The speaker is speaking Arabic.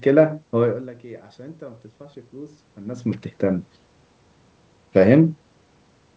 المشكله هو يقول لك ايه عشان انت ما بتدفعش فلوس فالناس ما بتهتم فاهم